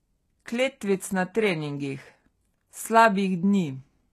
Kletvic na treningih, slabih dni ...